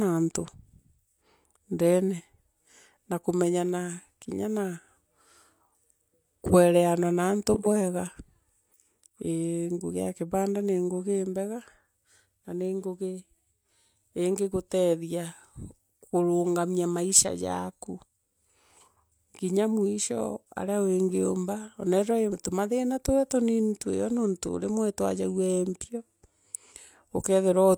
na antu ndeene na kumenyana kinya kinya na kwereanwa na antu bwega ii ngugi ekibanda ni ngugi imbega, n ani ngugi iingigutethia, kurungamia Maisha jaku. Kinya mwisho, area wingiumba ona wina tumatuma tunini twio nontu rimwe itwajagua ii mpiro, ukethira